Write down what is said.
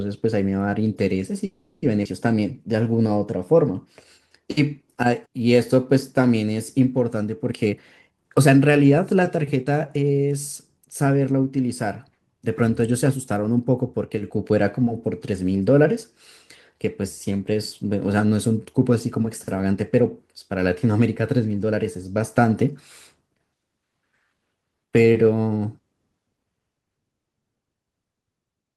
pues ahí me va a dar intereses y beneficios también de alguna otra forma. Y, ah, y esto pues también es importante porque, o sea, en realidad la tarjeta es saberla utilizar. De pronto ellos se asustaron un poco porque el cupo era como por tres mil dólares, que pues siempre es, o sea, no es un cupo así como extravagante, pero pues, para Latinoamérica tres mil dólares es bastante. Pero,